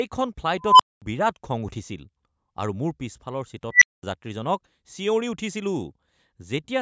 সেইখন ফ্লাইটত বিৰাট খং উঠিছিল আৰু মোৰ পিছফালৰ ছিটত যাত্ৰীজনক চিঞৰি উঠিছিলোঁ যেতিয়া